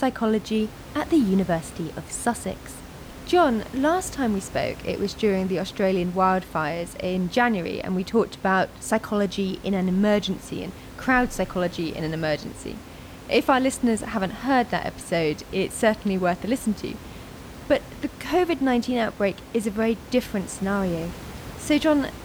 Psychology at the University of Sussex. John, last time we spoke, it was during the Australian wildfires in January, and we talked about psychology in an emergency and crowd psychology in an emergency. If our listeners haven't heard that episode, it's certainly worth a listen to. But the COVID 19 outbreak is a very different scenario. So, John,